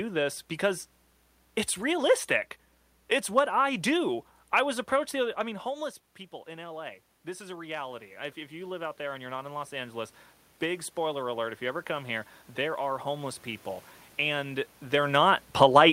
this because it's realistic. It's what I do. I was approached the other I mean homeless people in LA. This is a reality. If, if you live out there and you're not in Los Angeles, big spoiler alert if you ever come here there are homeless people and they're not polite